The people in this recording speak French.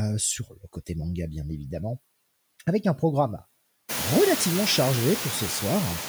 euh, sur le côté manga bien évidemment, avec un programme relativement chargé pour ce soir.